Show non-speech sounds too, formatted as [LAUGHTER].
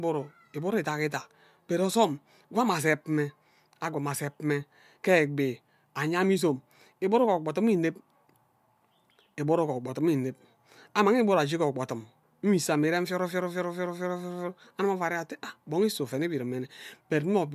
igburu igburu idak idak but ozom nwa amia azeb mme akwam azeb mme ke egbi anya mme izam igburu ke ogbordum nne ineb igburu ke ogbordum ineb amang igburu aje ke ogbordum mme ise ame irem vioro vioro vioro vioro vioro vioro anno ava ado atte [HESITATION] gbon isu oven ewie irem mme nni but mme